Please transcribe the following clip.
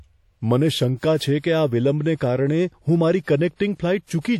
મને શંકા છે કે આ વિલંબને કારણે હું મારી કનેક્ટિંગ ફ્લાઈટ ચૂકી